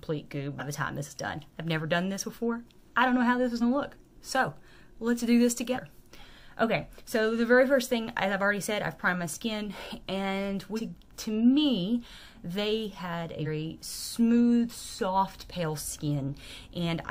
complete goob the time this is done. I've never done this before. I don't know how this is going to look. So, well, let's do this together. Okay, so the very first thing, as I've already said, I've primed my skin, and we to, to me, they had a very smooth, soft, pale skin. And